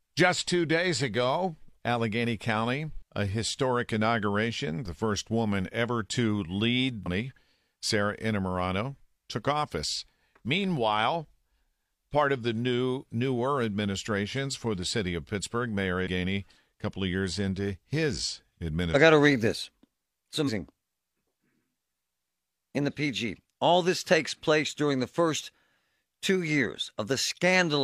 Just two days ago, Allegheny County, a historic inauguration, the first woman ever to lead county, Sara Innamorato, took office. Meanwhile, part of the new newer administrations for the city of Pittsburgh, Mayor Ed Gainey, a couple of years into his administration. I got to read this. It's amazing. In the PG, all this takes place during the first two years of the scandalously